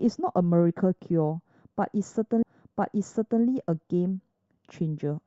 is no America cure but it's certainly a game changer